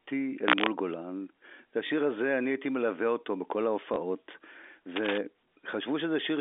אל מול גולן. את השיר הזה, אני הייתי מלווה אותו בכל ההופעות, וחשבו שזה שיר